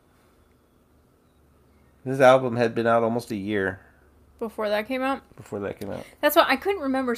This album had been out almost a year. Before that came out? Before that came out. That's what I couldn't remember.